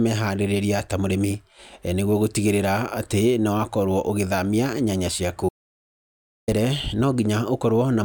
meharĩrĩria ta mũrĩmi, nĩguo gũtigĩrĩra atĩ nĩ wakorwo ũgĩthamia nyanya ciaku. mbere, no nginya ũkorwo na